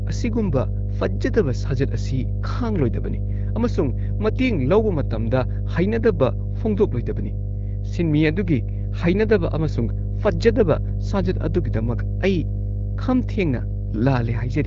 ꯑꯁꯤꯒꯨꯝꯕ ꯐꯖꯗꯕ ꯁꯥꯖꯠ ꯑꯁꯤ ꯈꯥꯡꯂꯣꯏꯗꯕꯅꯤ ꯑꯃꯁꯨꯡ ꯃꯇꯦꯡ ꯂꯧꯕ ꯃꯇꯝꯗ ꯍꯩꯅꯗꯕ ꯐꯣꯡꯗꯣꯛꯂꯣꯢꯗꯕꯅꯤ꯫ ꯁꯤꯟꯃꯤ ꯑꯗꯨꯒꯤ ꯍꯩꯅꯗꯕ ꯑꯃꯁꯨꯡ ꯐꯖꯗꯕ ꯁꯥꯖꯠ ꯑꯗꯨꯒꯤꯗꯃꯛ ꯑꯩ ꯈꯝꯊꯦꯡꯅ ꯂꯥꯜꯂꯦ ꯍꯥꯏꯖꯔꯤ